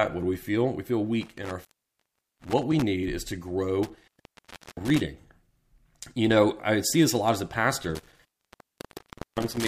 that, what do we feel? We feel weak need is to grow reading. You know, I see this a lot as a pastor